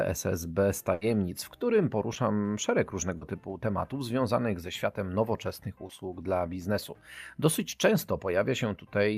BSS bez tajemnic, w którym poruszam szereg różnego typu tematów związanych ze światem nowoczesnych usług dla biznesu. Dosyć często pojawia się tutaj